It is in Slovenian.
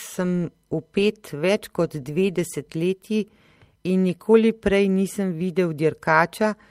sem vpet več kot dve desetletji in nikoli prej nisem videl dirkača,